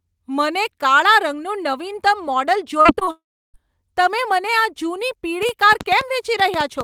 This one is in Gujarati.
મને કાળા રંગનું નવીનતમ મોડલ જોઈતું તમે મને આ જૂની પીળી કાર કેમ વેચી રહ્યા છો?